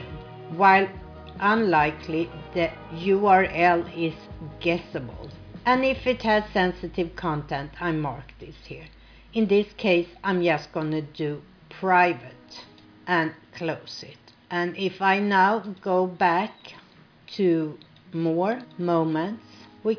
while unlikely the URL is guessable. And if it has sensitive content, I mark this here. In this case, I'm just gonna do private and close it. And if I now go back to more moments, we